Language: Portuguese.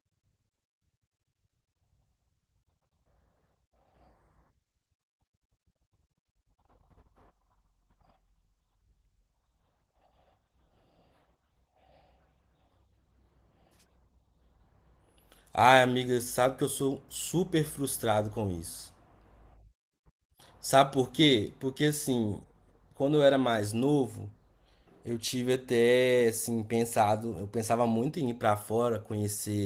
Ai, amiga, sabe que eu sou super frustrado com isso. Sabe por quê? Porque assim, quando eu era mais novo, eu tive até assim pensado, eu pensava muito em ir pra fora, conhecer